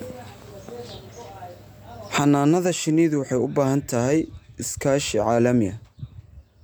Xannaanada shinnidu waxay u baahan tahay iskaashi caalami ah.